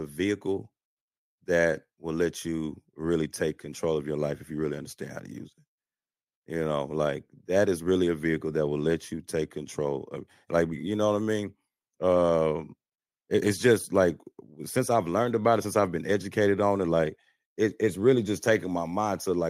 vehicle that will let you really take control of your life if you really understand how to use it. You know, like that is really a vehicle that will let you take control of, like, you know what I mean? Um, it, it's just like since I've learned about it, since I've been educated on it, like it, it's really just taking my mind to like